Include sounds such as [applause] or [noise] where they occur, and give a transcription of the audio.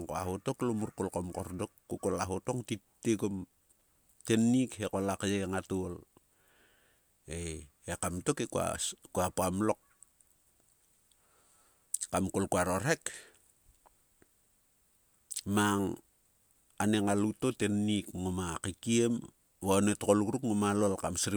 nangko aho to, klo mur kol ko mkor dok, ko kol a ho to ngtit tiegom tennik he ko, lak yei ngat ol. Eii ekam tok e [hesitation] kua pamlok, kam kol kuaro rhek mang a nie ngalout to tennik ngoma kaikiem va one tgoluk ruk ngoma lol kam srim